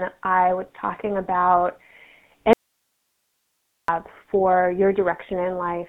I was talking about have for your direction in life